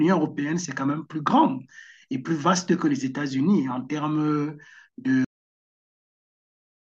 L'Union européenne, c'est quand même plus grand et plus vaste que les États-Unis en termes de,